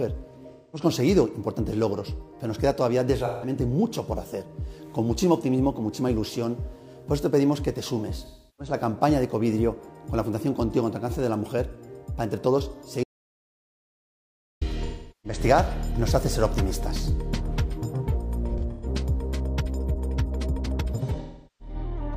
conseguido importantes logros, pero nos queda todavía desgraciadamente mucho por hacer. Con muchísimo optimismo, con muchísima ilusión, por eso te pedimos que te sumes, la campaña de Covidrio con la Fundación Contigo contra el Cáncer de la Mujer para entre todos seguir Investigar nos hace ser optimistas.